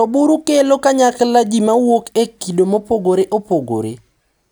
buru kelo kanyakla ji mawuok e kido mopogore opogore,